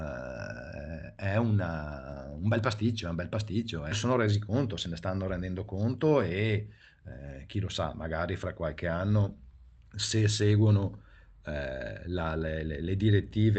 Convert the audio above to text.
eh, è una- un bel pasticcio, è un bel pasticcio sono resi conto, se ne stanno rendendo conto e eh, chi lo sa, magari fra qualche anno se seguono eh, la- le, le- le direttive